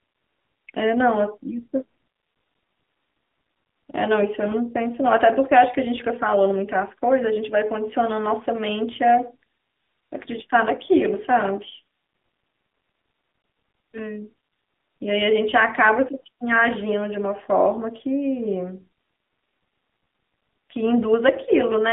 É, não, isso, é, não, isso eu não penso, não. Até porque eu acho que a gente fica falando muitas coisas, a gente vai condicionando nossa mente a acreditar naquilo, sabe? É. E aí a gente acaba também agindo de uma forma que, que induz aquilo, né?